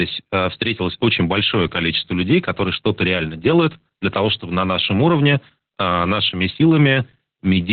э, встретилось очень большое количество людей, которые что-то реально делают для того, чтобы на нашем уровне э, нашими силами,